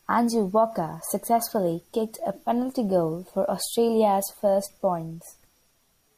Andrew Walker successfully kicked a penalty goal for Australia's first points.